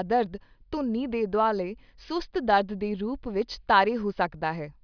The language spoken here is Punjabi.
ਦਰਦ ਧੁੰਨੀ ਦੇ ਦੁਆਲੇ ਸੁਸਤ ਦਰਦ ਦੇ ਰੂਪ ਵਿੱਚ ਤਾਰੇ ਹੋ ਸਕਦਾ ਹੈ।